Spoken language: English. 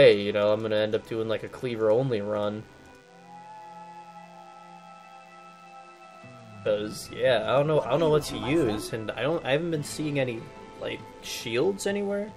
way, you know? I'm going to end up doing like a cleaver-only run. Because, yeah, I don't know I don't know what to use, and I don't I haven't been seeing any, like, shields anywhere.